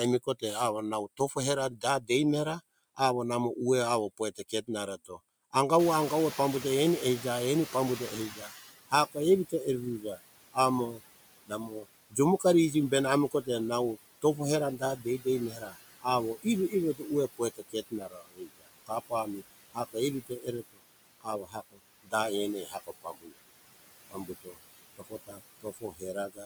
emikote awo nau tofo hera deimera awo namo urue awo poiketo ketona, anga ue - anga ue pambuto eni eija, eni eh pambuto eja hiako evito eruruja amo namo jomukari humbena emikote tofo hera da deidei mera awo ivo ivo urue poiketo ketona ro ija tapa ami hiako ivito ereto da eni ai ereto pambuja pambuto tofota tofo heraka